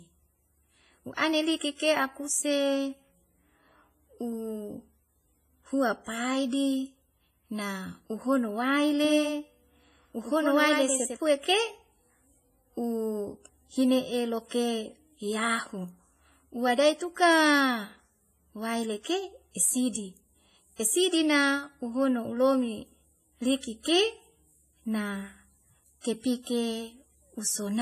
u'ane liki ke akuse u huapai di na 'uhono waile uhono waile sepue ke u hini'e loke hiyahu uwadai tuka waileke esidi esidina uhun no ulomi liki ke na kepike usona